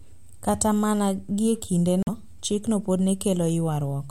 Kata mana gie kindeno, chikno pod ne kelo ywaruok.